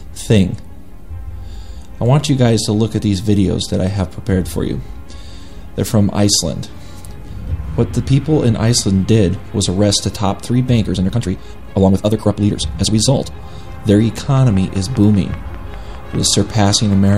thing. I want you guys to look at these videos that I have prepared for you. They're from Iceland. What the people in Iceland did was arrest the top three bankers in their country along with other corrupt leaders. As a result, their economy is booming it is surpassing